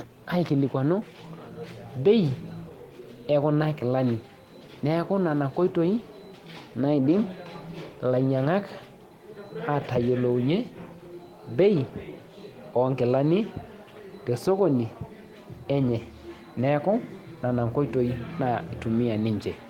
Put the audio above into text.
aikilikuanu bei ekuna kilani neaku nona koitoi naidim lainyangak atayiolounye bei onkilani tosokoni lenye neaku nona nkoitoi naitumia ninche.